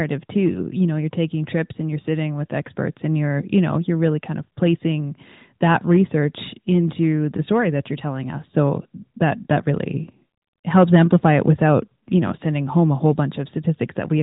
narrative too. You know, you're taking trips and you're sitting with experts and you're, you know, you're really kind of placing that research into the story that you're telling us. So that that really helps amplify it without, you know, sending home a whole bunch of statistics that we have